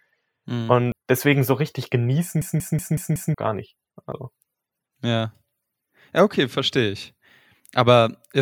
Mhm. Und deswegen so richtig genießen gar nicht. Also. Ja. Ja, okay, verstehe ich. Aber